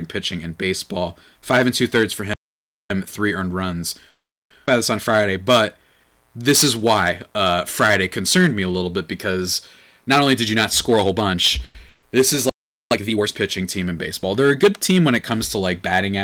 pitching in baseball. Five and two thirds for him, three earned runs. about this on Friday, but this is why uh, Friday concerned me a little bit because not only did you not score a whole bunch, this is like the worst pitching team in baseball. They're a good team when it comes to like batting